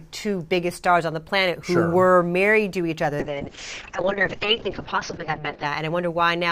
two biggest stars on the planet who sure. were married to each other then, I wonder if anything could possibly have met that. And I wonder why now,